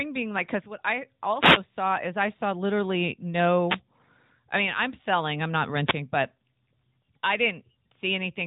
being like? Because what I also saw is I saw literally no. I mean, I'm selling, I'm not renting, but I didn't see anything